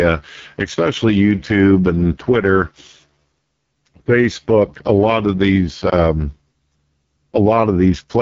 especially YouTube and Twitter, Facebook. A lot of these, um, a lot of these